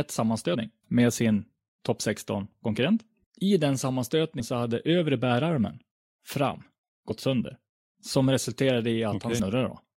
lätt sammanstötning med sin topp 16-konkurrent. I den sammanstötningen så hade övre bärarmen fram gått sönder. Som resulterade i att okay. han snurrade. Då.